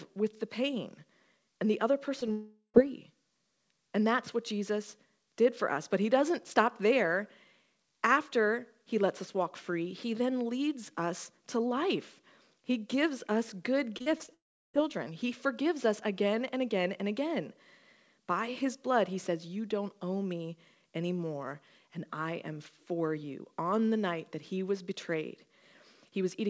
with the pain and the other person free. And that's what Jesus did for us. But he doesn't stop there. After he lets us walk free, he then leads us to life. He gives us good gifts as children. He forgives us again and again and again. By his blood, he says, You don't owe me anymore, and I am for you. On the night that he was betrayed, he was eating